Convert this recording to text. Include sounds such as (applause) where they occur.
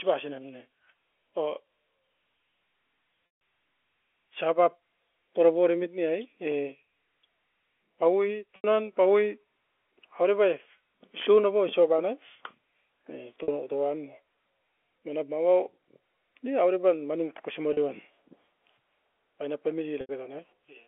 isupa sinem ne. O sabat toroporemit ne ai e paui tunan, paui oripaiet isuanapoi isop pan nai (noise) e otou wan ne. Manap mauau, ni avere pan manin kokosi mariwan, aina puni era keranai e.